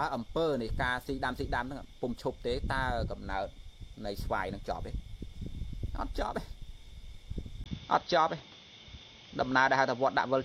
ើអំពើនៃការស៊ីដាំស៊ីដាំហ្នឹងពុំឈប់ទេតើកំណើតនៃស្វាយនឹងចប់ទេអត់ចប់ទេអត់ចប់ទេដំណើរដែលហៅថាវត្តដាក់វិល